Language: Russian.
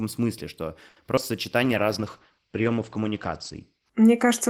смысле, что просто сочетание разных приемов коммуникаций. Мне кажется